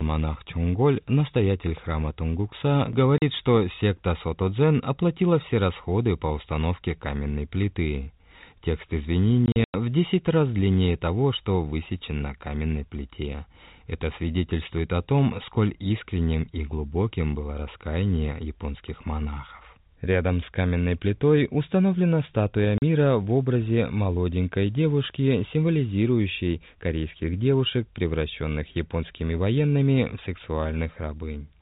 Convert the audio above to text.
Монах Чунголь, настоятель храма Тунгукса, говорит, что секта Сотодзен оплатила все расходы по установке каменной плиты. Текст извинения в десять раз длиннее того, что высечен на каменной плите. Это свидетельствует о том, сколь искренним и глубоким было раскаяние японских монахов. Рядом с каменной плитой установлена статуя мира в образе молоденькой девушки, символизирующей корейских девушек, превращенных японскими военными в сексуальных рабынь.